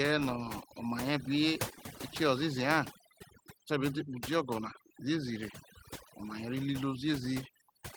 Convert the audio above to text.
je no oma rie bikieho̠ ziezi ho o̠te̠ be da epaoudi ogo na ziezi re oma rie re ru iruo ziezi.